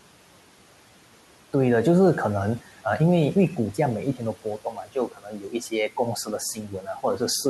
对的，就是可能呃，因为因为股价每一天都波动嘛，就可能有一些公司的新闻啊，或者是市